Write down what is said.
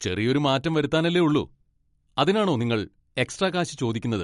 ചെറിയൊരു മാറ്റം വരുത്താനല്ലേ ഉള്ളൂ, അതിനാണോ നിങ്ങൾ എക്സ്ട്രാ കാശ് ചോദിക്കുന്നത്?